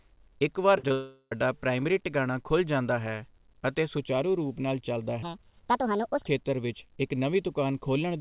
ਇੱਕ ਵਾਰ ਜਦੋਂ ਤੁਹਾਡਾ ਪ੍ਰਾਇਮਰੀ ਟਿਕਾਣਾ ਖੁੱਲ੍ਹ ਜਾਂਦਾ ਹੈ ਅਤੇ ਸੁਚਾਰੂ ਰੂਪ ਨਾਲ ਚਲਦਾ ਹੈ, ਤਾਂ ਤੁਹਾਨੂੰ ਉਸ ਖੇਤਰ ਵਿੱਚ ਇੱਕ ਨਵੀਂ ਦੁਕਾਨ ਖੋਲ੍ਹਣ ਦੀ